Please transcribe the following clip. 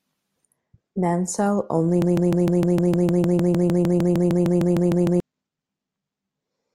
Mansell only